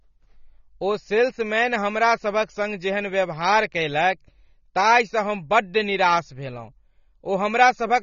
ओ salesman हमरासभक सङ्ग जेहन व्यवहार कयलक ताहिसँ हम बड्ड निराश भेलहुँ , ओ हमरासभक